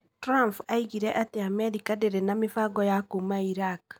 Trump oigire atĩ Amerika ndĩrĩ na mĩbango ya kuuma Iraq.